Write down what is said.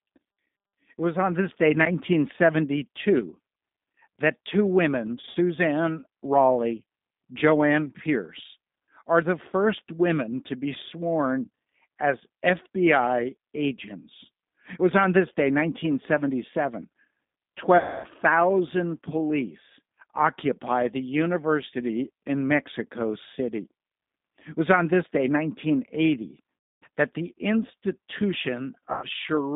It was on this day, 1972, that two women, Suzanne Raleigh, Joanne Pierce, are the first women to be sworn as FBI agents. It was on this day, 1977, 12,000 police occupy the university in Mexico City. It was on this day, 1980, that the institution Sharia